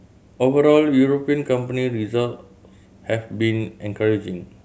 overall European company result have been encouraging